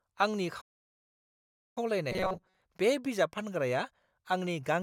आंनि खावलायनायाव बे बिजाब फानग्राया आंनि